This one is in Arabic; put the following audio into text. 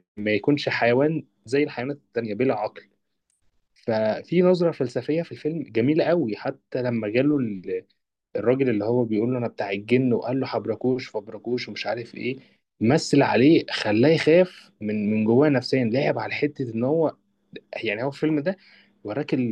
ما يكونش حيوان زي الحيوانات التانية بلا عقل ففي نظرة فلسفية في الفيلم جميلة قوي حتى لما جاله ال- الراجل اللي هو بيقول له انا بتاع الجن وقال له حبركوش فبركوش ومش عارف ايه مثل عليه خلاه يخاف من من جواه نفسيا لعب على حتة ان هو يعني هو الفيلم ده وراك